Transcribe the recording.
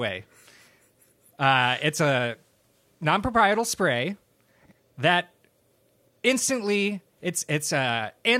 Away. Uh, it's a non proprietal spray that instantly it's it's a uh,